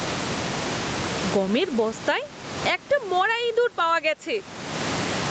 গমের বস্তায় একটা মরা ইঁদুর পাওয়া গেছে।